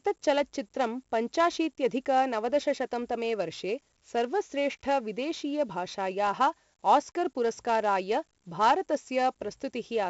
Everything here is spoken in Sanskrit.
एतत् चलच्चित्रं पञ्चाशीत्यधिक नवदशशतं तमे वर्षे सर्वश्रेष्ठविदेशीयभाषायाः ऑस्कर् पुरस्काराय भारतस्य प्रस्तुतिः